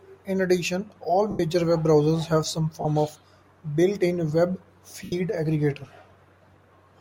In addition, all major web browsers have some form of built-in web feed aggregator.